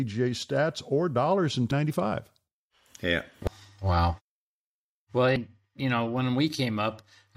PGA stats or dollars until 1995. Yeah. Wow. Well, it and you know when we came up,